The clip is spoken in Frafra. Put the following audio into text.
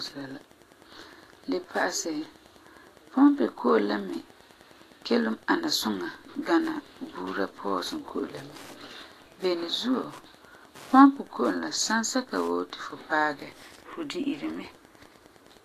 kɔɔsera la. Le pa'asɛ, pɔmpi ko'om la me kelum ana suŋa gana buura pɔɔsin ko'om la me. Beni zuo, pɔmpi ko'om la sansɛka woo ti fu paagɛ, fu di'iri mɛ